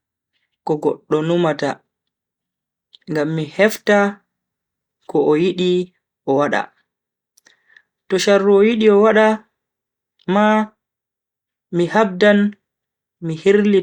ko goddo numata ngam mi hefta ko o yidi o wada. To sharru o yidi o wada ma, mi habdan mi hirlita